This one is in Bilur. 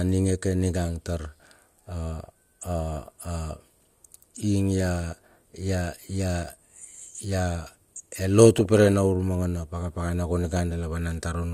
aninge ke ninga tar ing ya lo tupare urmangana pakapakana kodika dala vanan tar